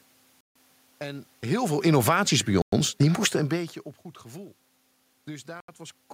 En heel veel innovaties bij ons, die moesten een beetje op goed gevoel. Dus daar was